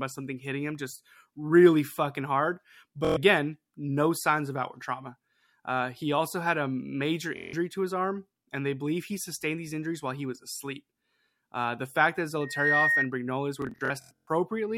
by something hitting him just really fucking hard. But again, no signs of outward trauma. Uh, he also had a major injury to his arm, and they believe he sustained these injuries while he was asleep. Uh, the fact that Zolotaryov and Brignoles were dressed appropriately